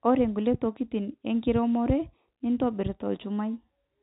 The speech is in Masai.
Ore nkulie tokitin inkeremore nitobiri tolchumai